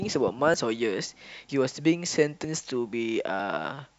it's about months or years he was being sentenced to be a